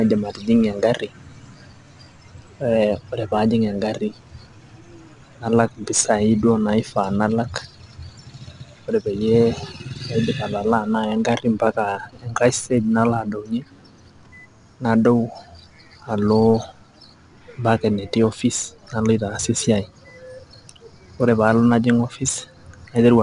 naidim atijing'a egari ee ore pee ajing egari nalak mpisai duo naifaa nalak. ore peyie aidip atalaa egari mpaka enkae stage nalo adoiki. nadou alo mpaka enetii office naloito aas esiai. ore pee adou najing' office naiteru